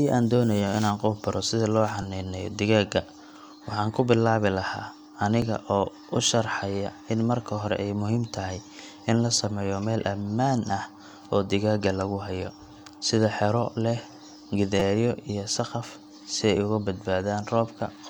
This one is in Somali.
aan doonayo in aan qof baro sida loo xannaaneeyo digaagga, waxaan ku bilaabi lahaa aniga oo u sharxaya in marka hore ay muhiim tahay in la sameeyo meel ammaan ah oo digaagga lagu hayo sida xero leh gidaaryo iyo saqaf si ay uga badbaadaan roobka,